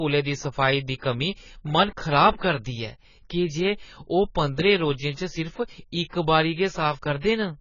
पूलै दी सफाई दी कमी मन खराब करदी ऐ की जे ओह् पंदरें रोजें च सिर्फ इक बारी गै साफ करदे न।